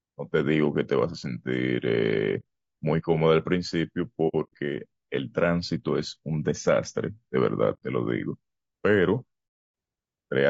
No te digo que te vas a sentir eh, muy cómodo al principio porque el tránsito es un desastre, de verdad te lo digo. Pero